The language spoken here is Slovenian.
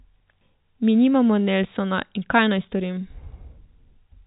Mi nimamo Nelsona in kaj naj storim?